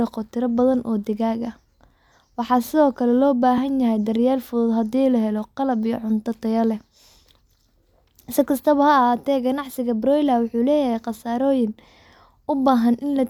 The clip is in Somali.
dhaqo tiro badan oo digaag ah, waxaana sidoo kale loo baahan yahay daryeel fudud haddii la helo qalab iyo cunto tayo leh. Si kastaba ha ahaatee, ganacsiga broiler-ka wuxuu leeyahay khasaarooyin u baahan in la